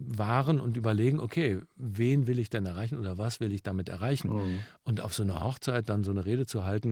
wahren und überlegen, okay, wen will ich denn erreichen oder was will ich damit erreichen? Mhm. Und auf so einer Hochzeit dann so eine Rede zu halten,